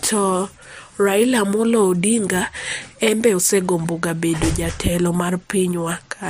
To Raila Amolo Odinga, embe osegomboga bedo jatelo mar pinywa kae.